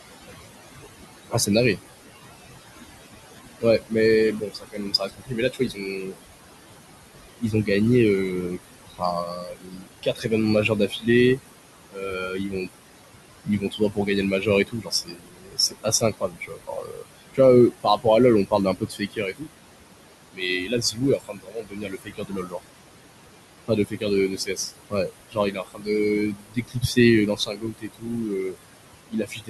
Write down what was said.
Ah, c'est narré. Ouais, mais bon, ça quand même, ça reste compliqué. Mais là, tu vois, ils ont, ils ont gagné euh, enfin, l- quatre événements majeurs d'affilée. Euh, ils vont, ils vont tout droit pour gagner le major et tout. Genre, c'est, c'est assez incroyable, tu vois. Genre, euh, tu vois, eux, par rapport à LoL, on parle d'un peu de faker et tout. Mais là, Ziwoo est en train de vraiment devenir le faker de LoL, genre. Enfin, de faker de, de CS. Ouais. Genre, il est en train de d'éclipser euh, l'ancien GOAT et tout. euh, il affiche des